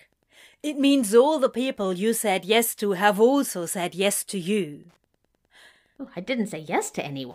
It means all the people you said yes to have also said yes to you. Oh, I didn't say yes to anyone.